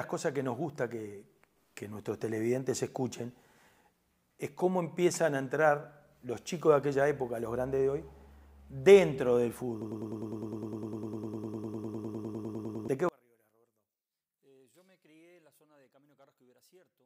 cosas que nos gusta que, que nuestros televidentes escuchen es cómo empiezan a entrar los chicos de aquella época, los grandes de hoy, dentro del fútbol. ¿De qué barrio eras, Roberto? Eh, yo me crié en la zona de Camino Carrasco y cierto